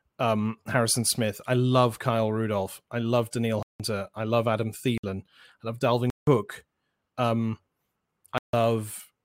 um, Harrison Smith. I love Kyle Rudolph. I love Danielle Hunter. I love Adam Thielen. I love Dalvin Cook. Um, I love